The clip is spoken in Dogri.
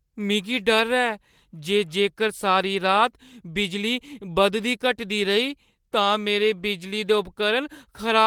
मिगी डर ऐ जे जेकर सारी रात बिजली बधदी-घटदी रेही तां मेरे बिजली दे उपकरण खराब